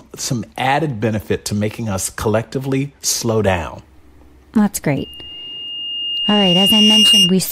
some added benefit to making us collectively slow down. That's great. All right, as I mentioned, we